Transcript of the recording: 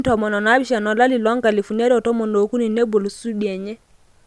17 olari le 2013 nebol studio enye.